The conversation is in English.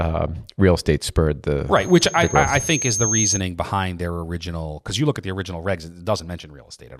um, real estate spurred the. Right, which the I, I think is the reasoning behind their original. Because you look at the original regs, it doesn't mention real estate at